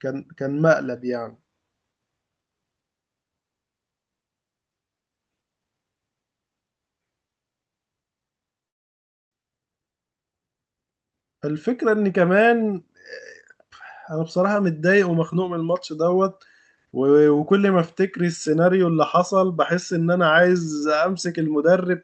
كان كان مقلب يعني الفكره ان كمان انا بصراحه متضايق ومخنوق من الماتش دوت و- وكل ما افتكر السيناريو اللي حصل بحس ان انا عايز امسك المدرب